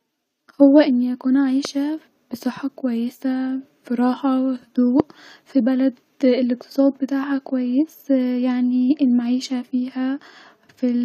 هو اني اكون عايشه بصحه كويسه-ب في راحه وهدوء- في بلاد الاقتصاد بتاعها كويس يعني--المعيشه فيها-في